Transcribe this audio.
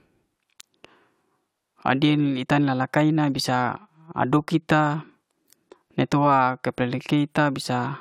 ai'din lili tan lala kai na bisa aduw kita le toa ke'peli kita bisa